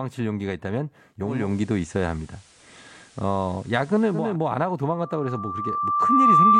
도망칠 용기가 있다면 욕먹을 용기도 있어야 합니다. 어, 야근을 뭐 안 하고 도망갔다 고 그래서 뭐 그렇게 뭐 큰일이 생기진